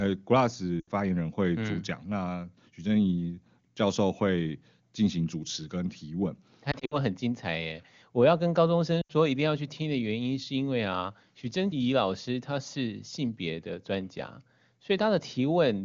呃 Glass 发言人会主讲，那许正宜教授会进行主持跟提问。他提问很精彩耶！我要跟高中生说一定要去听的原因是因为啊，许正宜老师他是性别的专家，所以他的提问